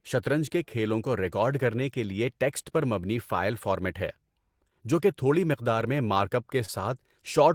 شطرنج کے کھیلوں کو ریکارڈ کرنے کے لیے ٹیکسٹ پر مبنی فائل فارمیٹ ہے، جو کہ تھوڑی مقدار میں مارک اپ کے ساتھ شارٹ